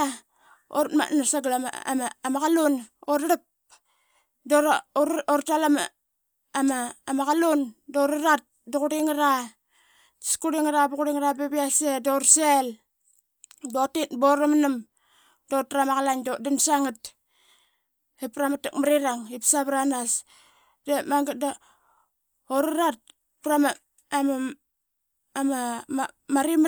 na sagal ama qalun. ura rlap duratal ama galun brarat da qurli ngara. qaitas qurlingra. ba qurlinga bevi yase dura sel dutit bur a mnam. Dutrama qalain dut dan sangat ip prama tak. marirang ip savranas. Dep magat da urarat prama rima